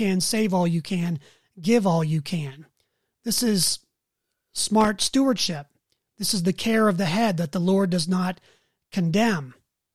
can, save all you can, give all you can. This is smart stewardship. This is the care of the head that the Lord does not condemn.